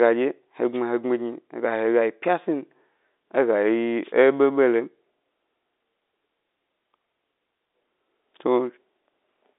ga ɗye he gbmi he gbmi gni he ga yi pyasi n, é ga yi é ɓeɓe lo m. So